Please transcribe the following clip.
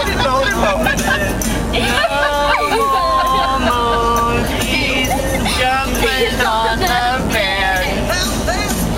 lord, lord. Your monkey's jumping on the bed.